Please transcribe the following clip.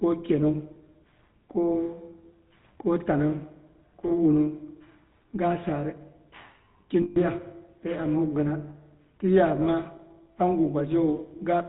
ko kenong ko tanang, ko wunung ga saar kindiya ‘e a mukgɨna, ti yaap ma pangu gwa zhewu, gapi